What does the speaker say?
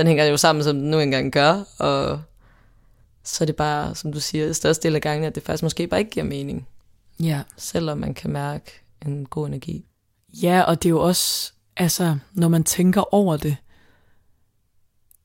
den hænger jo sammen, som den nu engang gør, og så er det bare, som du siger, største del af gangen, at det faktisk måske bare ikke giver mening. Ja. Selvom man kan mærke, en god energi. Ja, og det er jo også, altså, når man tænker over det,